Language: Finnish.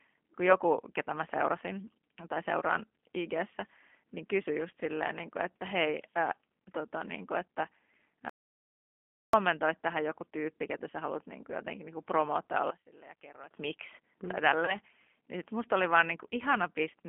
kun joku, ketä mä seurasin tai seuraan ig niin kysyi just silleen, niin kuin, että hei, äh, tota, niin kuin, että – kommentoi tähän joku tyyppi, ketä sä haluat niin kuin jotenkin niin kuin promoottaa olla sille ja kerro, että miksi mm. tai tälleen. Niin sit musta oli vaan niin kuin ihana pist,